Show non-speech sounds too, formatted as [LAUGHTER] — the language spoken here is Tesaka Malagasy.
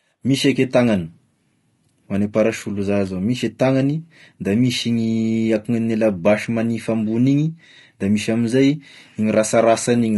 Misy eky e tagnany, ane parasolo za zao, misy e tagnany, da misy gny [HESITATION] akonany labasy manify ambony igny, da misy amzay igny rasarasany igny